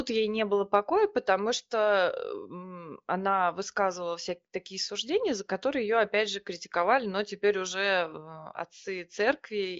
ей не было покоя, потому что она высказывала всякие такие суждения, за которые ее опять же критиковали, но теперь уже э, отцы церкви